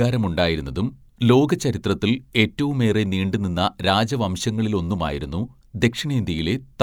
അധികാരമുണ്ടായിരുന്നതും, ലോകചരിത്രത്തിൽ ഏറ്റവുമേറെ നീണ്ടുനിന്ന രാജവംശങ്ങളിലൊന്നുമായിരുന്നു ദക്ഷിണേന്ത്യയിലെ